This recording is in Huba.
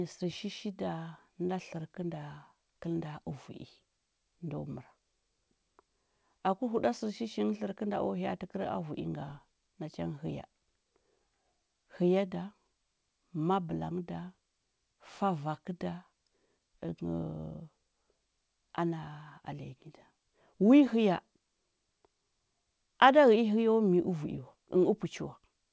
sɚr shishi da nda tlɚr kɚnda kɚlda ɚvu’i ndo mɚra aku huɗa sɚrshishi ngɚ tlɚrɚ kɚnda o hyaatɚ kɚr ɚvui nga, nacha ngɚ haya, hɚya da, mabɚlang da, ffavakɚ da ɚngɚu ana alinyi da wi hɚya, ada ghɚi hɚyo mii ɚvu’i wa ɚngɚ upuchi wa